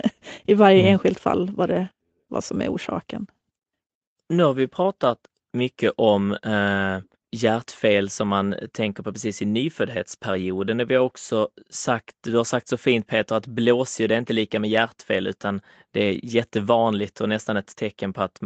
i varje mm. enskilt fall vad, det, vad som är orsaken. Nu har vi pratat mycket om eh, hjärtfel som man tänker på precis i nyföddhetsperioden. Vi har också sagt, du har sagt så fint Peter, att blåsljud är inte lika med hjärtfel utan det är jättevanligt och nästan ett tecken på att